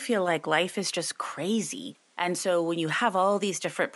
feel like life is just crazy. And so when you have all these different